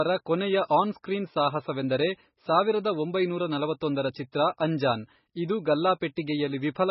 ಕೊನೆಯ on screen ಸಾಹಸವೆಂದರೆ, ಸಾವಿರದ ಒಂಬೈನೂರ ನಲವತ್ತೊಂದರ ಚಿತ್ರ, ಅಂಜಾನ್, ಇದು ಗಲ್ಲಾಪೆಟ್ಟಿಗೆಯಲ್ಲಿ